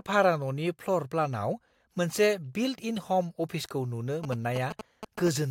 भारा ननि फ्ल'र प्लानाव मोनसे बिल्ट-इन हम अफिसखौ नुनो मोननाया